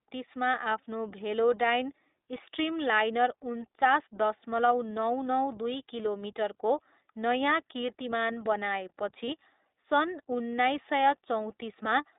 तेत्तिसमा आफ्नो Velodyne streamliner उन्चास दशमलव नौ नौ दुई किलोमिटरको नयाँ कीर्तिमान बनाएपछि सन् उन्नाइस सय चौँतिसमा